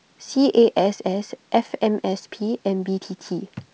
C A S S F M S P and B T T